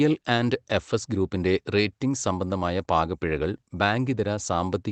and FS ഗ്രൂപ്പിന്റെ ratings സംബന്ധമായ പാകപ്പിഴകൾ ബാങ്കിതര സാമ്പത്തിക